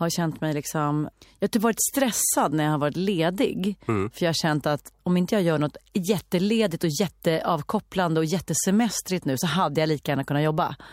har känt mig liksom... Jag har typ varit stressad när jag har varit ledig. Mm. För jag har känt att om inte jag gör något jätteledigt och jätteavkopplande och jättesemestrigt nu så hade jag lika gärna kunnat jobba.